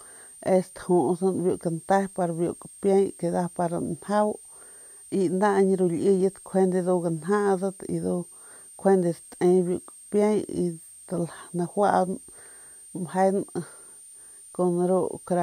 es tajutsan biu kante para biu kapiey que nda para njau y naañ ru liyet njuande ndu ganjadat y njuande date biu kapiey y najuaun mejen kun ru kara